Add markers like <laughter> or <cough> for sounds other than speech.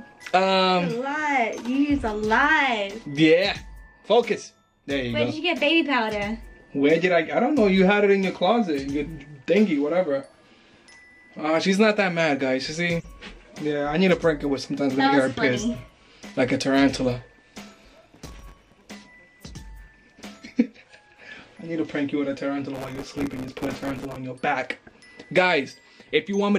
Um. a lot. You use a lot. Yeah. Focus. There you Where go. Where did you get baby powder? Where did I? I don't know. You had it in your closet. You dingy, whatever. Uh, she's not that mad, guys. You see? Yeah, I need to prank her with sometimes to make her pissed. Like a tarantula. <laughs> I need to prank you with a tarantula while you're sleeping. Just put a tarantula on your back. Guys, if you want me